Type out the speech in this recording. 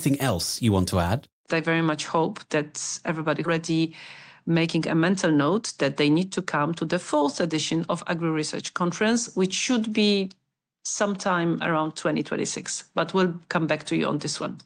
anything else you want to add? I very much hope that everybody already making a mental note that they need to come to the fourth edition of Agri Research Conference, which should be sometime around 2026. But we'll come back to you on this one.